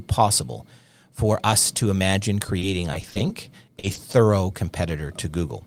impossible for us to imagine creating, I think, a thorough competitor to Google.